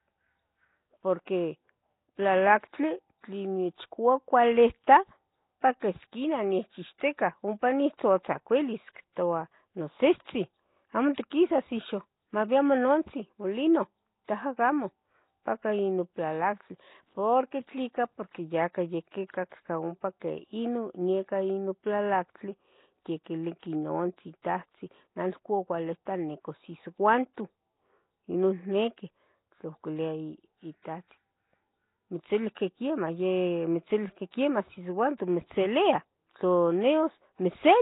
porque plalactli tlen nechcuacualita esquina nechchixticah ompa nitzotzcuilis ictoua nosihtzin amo itquisas ixo, mayabi monantzin molino tah agamo ompaca ino plalactli porque tlica porque ya quicacca que ompa ino neca ino plalactli quiquiliqui inontzi itahtzi, ua nohco cualitani nicosisouantoh ino niqui tla ohco quilbia itahtzi ¿mitzilui que quemah, yeh nitzilui que quemah sisiuanto mitzilia tlu nias mitzselis?